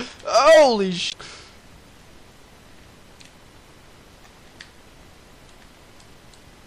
Holy shit!